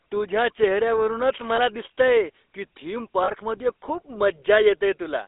तुझ्या चेहऱ्यावरूनच मला दिसतंय की थीम पार्कमध्ये खूप मज्जा येतेय तुला.